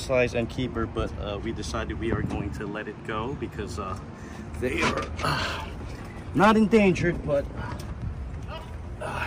size and keeper but uh, we decided we are going to let it go because uh, they are uh, not endangered, but uh,